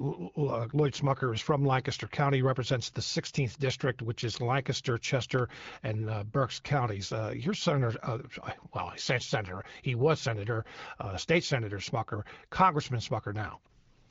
Lloyd Smucker is from Lancaster County, represents the 16th district, which is Lancaster, Chester, and Berks counties. here's Senator, well, he's Senator, he was senator, uh, state senator Smucker, Congressman Smucker now.